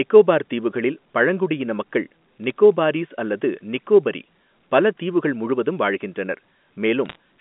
நிக்கோபார் தீவுகளில், பழங்குடியின மக்கள் நிக்கோபாரீஸ், அல்லது நிக்கோபரி, பல தீவுகள் முழுவதும் வாழ்கின்றனர், மேலும்